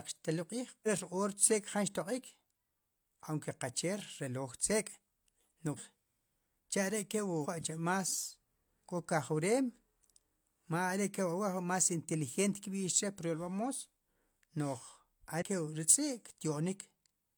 taq xtelul q'ij ri r-oor tzeek' jan xtoq'ik aunke qache rreloj tzeek' nu'j cha are' ke wu awaj mas k'o kajwrem ma are' ke wu awaj wa' mas inteligente kb'ixch pir yolb'al moos nuj ke wu ri tz'i' ktio'nik